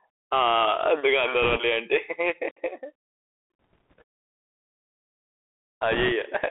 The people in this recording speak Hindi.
हाँ दुकानदार वाली आंटी हाँ यही है